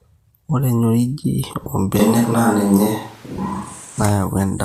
Ore enyorriji oombenek naa ninye nayau endaa